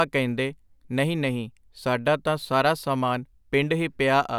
ਕਹਿੰਦੇ, ” ਨਹੀਂ, ਨਹੀਂ ਸਾਡਾ ਤਾਂ ਸਾਰਾ ਸਮਾਨ ਪਿੰਡ ਹੀ ਪਿਆ ਆ,